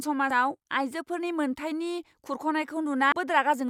समाजआव आइजोफोरनि मोनथायनि खुरख'नायखौ नुना जोबोद रागा जोंनो